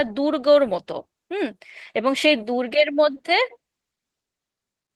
দুর্গর মতো হুম এবং সেই দুর্গের মধ্যে